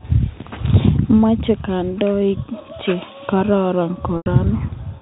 Machei kandoik che kororon koroni